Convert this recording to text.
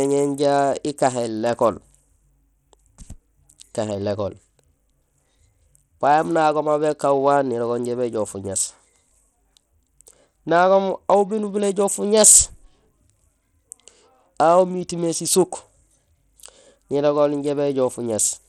jaa ikahéén l'école, payoom nagoom aw békaan wa nirégool injé bejoow fuŋéés, nagoom aw bééy nuñumé éjoow fuŋéés, aw ha miitmé sisúk, nirégool injé béjoow fuŋéés.